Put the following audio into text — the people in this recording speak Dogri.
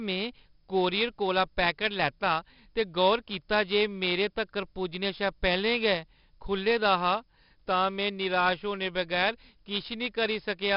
में कूरियर कोला पैकट लैता ते गौर कीता जे एह् मेरे तक्कर पुज्जने शा पैह्‌लें गै खुʼल्ले दा हा, तां में निराश होने बगैर किश निं करी सकेआ